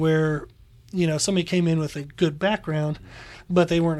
where, you know, somebody came in with a good background, but they weren't